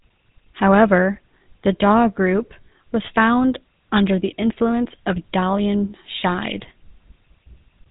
However, the Dahe Group was found under the influence of Dalian Shide.